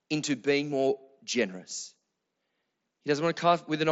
into being more generous. He doesn't want to cut with an iron